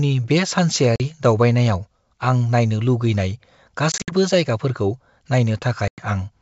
बे सानसेयारि दावबायनायाव आं नायनो लुगैनाय गासैबो जायगाफोरखौ नायनो थाखाय आं